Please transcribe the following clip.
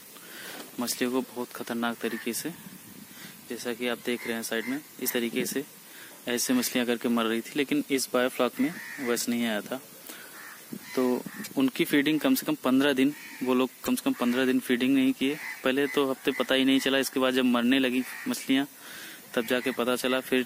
मछलियों को बहुत ख़तरनाक तरीके से जैसा कि आप देख रहे हैं साइड में इस तरीके से ऐसे मछलियाँ करके मर रही थी लेकिन इस बायोफ्लॉक में वैसा नहीं आया था तो उनकी फीडिंग कम से कम पंद्रह दिन वो लोग कम से कम पंद्रह दिन फीडिंग नहीं किए पहले तो हफ्ते पता ही नहीं चला इसके बाद जब मरने लगी मछलियाँ तब जाके पता चला फिर